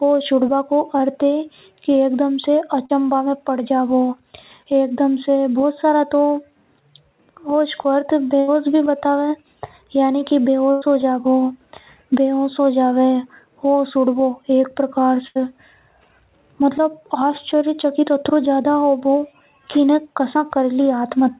होश उड़ना की अर्थ है कि अचानक अचंभा में पड़ जाबो। एक प्रकार से बेहोश हो जाबो।